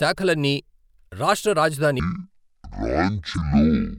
శాఖలన్నీ రాష్ట్ర రాజధాని రాంచీలో